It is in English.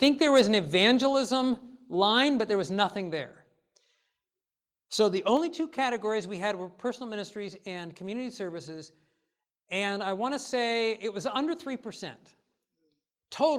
think there was an evangelism line, but there was nothing there. So the only two categories we had were personal ministries and community services. And I want to say it was under 3% total